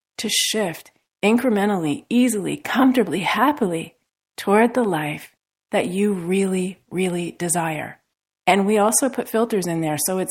to shift incrementally, easily, comfortably, happily toward the life that you really, really desire. And we also put filters in there. So it's